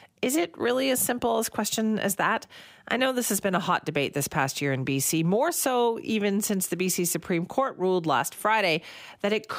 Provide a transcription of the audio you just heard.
is it really as simple as question as that? I know this has been a hot debate this past year in BC, more so even since the BC Supreme Court ruled last Friday that it